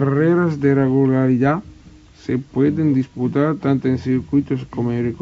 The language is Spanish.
carreras de regularidad se pueden disputar tanto en circuitos como en